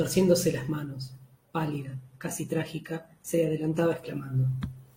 retorciéndose las manos, pálida , casi trágica , se adelantaba exclamando: